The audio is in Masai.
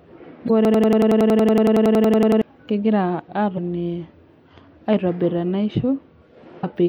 ore egira aatoni aitobir enaisho apik